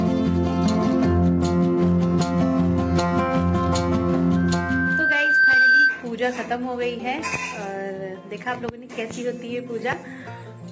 पूजा ख़त्म हो गई है और देखा आप लोगों ने कैसी होती है पूजा